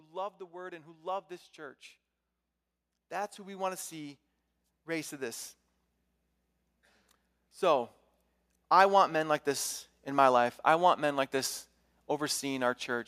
love the word, and who love this church. That's who we want to see raised to this. So, I want men like this in my life. I want men like this overseeing our church